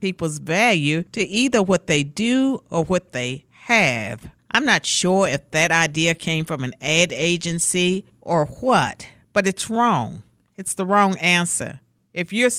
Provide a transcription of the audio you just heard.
people's value to either what they do or what they have. I'm not sure if that idea came from an ad agency or what, but it's wrong. It's the wrong answer. If you're